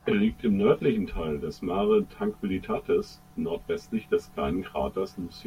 Er liegt im nördlichen Teil des Mare Tranquillitatis, nordwestlich des kleinen Kraters Lucian.